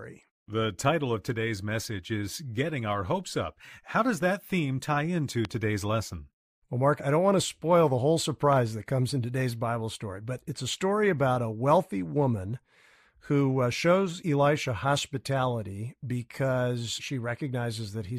The title of today's message is Getting Our Hopes Up. How does that theme tie into today's lesson? Well, Mark, I don't want to spoil the whole surprise that comes in today's Bible story, but it's a story about a wealthy woman who uh, shows Elisha hospitality because she recognizes that he's